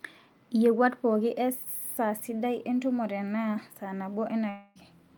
iyewuat pooki e saa sidai entumo tenaa saa nabo ena wiki